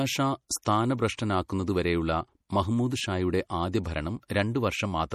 ഷാ സ്ഥാനഭ്രഷ്ടനാക്കുന്നതുവരെയുള്ള മഹ്മൂദ് ഷായുടെ ആദ്യ ഭരണം രണ്ട് വർഷം മാത്രമേ